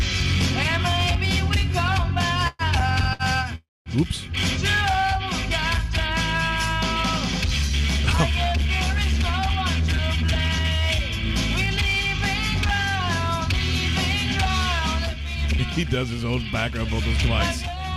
Oops. he does his own background vocals twice.